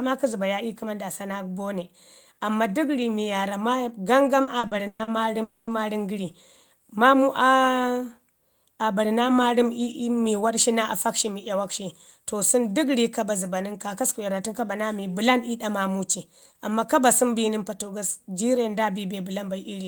maakə zəva ya ii kəmo nda sa naa bona. Amma dək ri mi waarra maajim gangam aa bari naa maarəm maarəm gəri. Maaməu bari naa maarəm ii miwaɗ shi naa afak shi mi yawak shi. To sən dək ri ka ba zəba nən. Kaakasku yarrdatu ni ka ba naa mi bəlan ii ɗa maamu ci. Amma ka ba sən bi nən na to gas jirre nda bi be bəlam bai ii ri